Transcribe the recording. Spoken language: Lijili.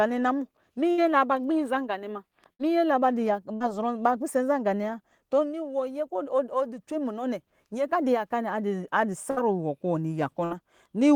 nganɛ na mo miyɛ da ba gbil nza nganɛ ma minyɛ la ba dɔ pisɛ nza nganɛ wa nyɛ kɔ ɔdɔ cwe munɔ nɛ nyɛ kɔ adɔ yaka aqanɛ adɔ sarɔ kɔ wɔ nɔ yakɔ na nɔ